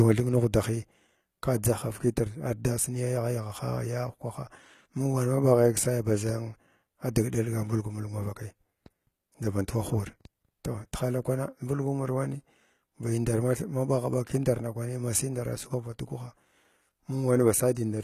thuwa thing nughda hiiya ka dʒahar kitr ardas ni ya ayaghayaghala, ya ahwkwaha mung wana ma baghai ksa’a baʒ dgɗalga ɓulgu bulg mun vakai ndʒa bandkwah wur toh tihala kwana vulum murwani bandara wan math ma ɓagha ɓag kindar ndakwani masindara sugwav bad tuguha mung wan ba sa sindarin